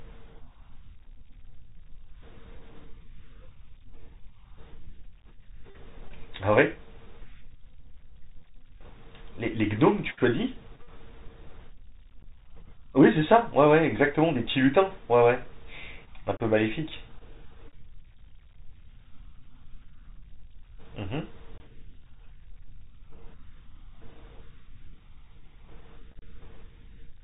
Ah ouais? Les, les gnomes, tu as dit? Oui, c'est ça. Ouais, ouais, exactement. Des petits lutins. Ouais, ouais. Un peu maléfiques. Mhm,